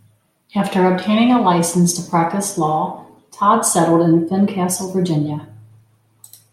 After obtaining a license to practice law, Todd settled in Fincastle, Virginia.